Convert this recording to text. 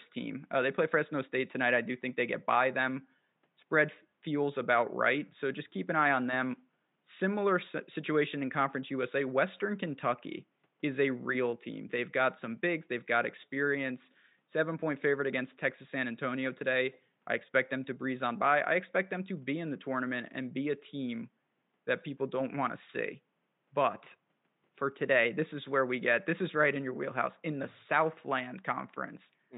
team. Uh, they play Fresno State tonight. I do think they get by them. Spread feels about right. So just keep an eye on them. Similar situation in Conference USA. Western Kentucky is a real team. They've got some bigs. They've got experience. Seven point favorite against Texas San Antonio today. I expect them to breeze on by. I expect them to be in the tournament and be a team that people don't want to see. But for today, this is where we get this is right in your wheelhouse in the Southland Conference.